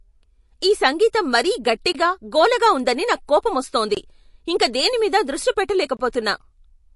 ఈ సంగీతం మరీ గట్టిగా, గోలగా ఉందని నాకు కోపమొస్తోంది. ఇంక దేని మీదా దృష్టి పెట్టలేకపోతున్నా.